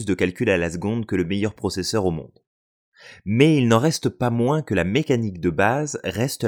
de calculs à la seconde que le meilleur processeur au monde. Mais il n'en reste pas moins que la mécanique de base reste